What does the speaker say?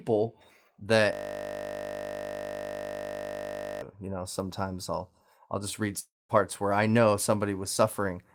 people that do. You know, sometimes I'll I'll just read parts where I know somebody was suffering,